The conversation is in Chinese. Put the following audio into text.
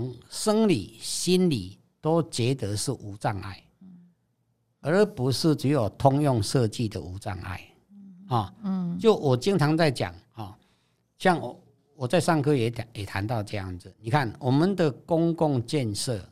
生理、心理都觉得是无障碍，而不是只有通用设计的无障碍。啊，嗯，就我经常在讲啊，像我我在上课也谈也谈到这样子。你看，我们的公共建设，